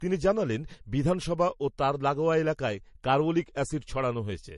তিনি জানালেন, বিধানসভা ও তার লাগোয়া এলাকায়, কার্বলিক অ্যাসিড, ছড়ানো হয়েছে